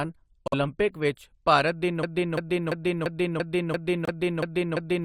Olympic ਵਿੱਚ Bharat hockey